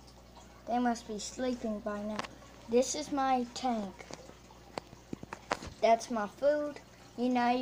They must be sleeping by now. This is my tank. That's my food. You know you